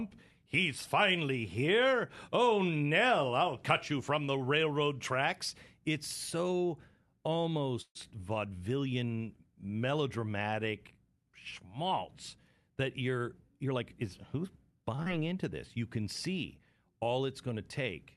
he's finally here. Oh Nell, I'll cut you from the railroad tracks. It's so almost vaudevillian, melodramatic schmaltz that you're you're like, is who's buying into this? You can see all it's going to take